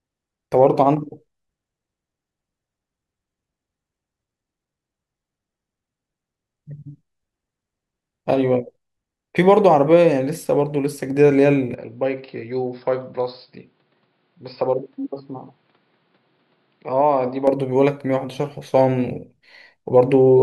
أنت برضه عندك أيوه في برضه عربية يعني لسه برضه لسه جديدة اللي هي ال- البايك يو 5 بلس دي لسه برضه بسمع اه دي برضه بيقولك 111 حصان وبرضه